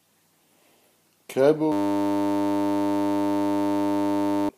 Cables